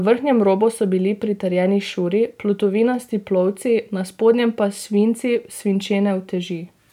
vrhnjem robu so bili pritrjeni šuri, plutovinasti plovci, na spodnjem pa svinci, svinčene uteži.